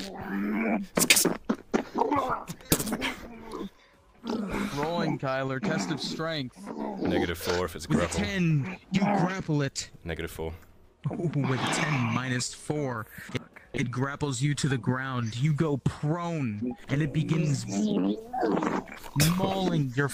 Rolling, Kyler. Test of strength. Negative four if it's grapple. with ten, you grapple it. Negative four. Oh, with ten minus four. It it grapples you to the ground. You go prone, and it begins mauling your